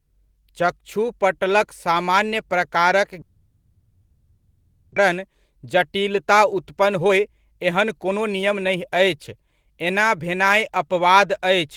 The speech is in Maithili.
चक्षुपटलक सामान्य प्रकारक कारण जटिलता उत्पन्न होय एहन कोनो नियम नहि अछि, एना भेनाइ अपवाद अछि।